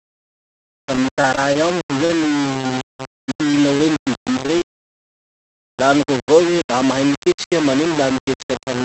ka mitaray amiko zany i mpihina ao rey, mpivily rey, volaniko avao hoe laha mahay miketriky iha manino laha miketriky antranonao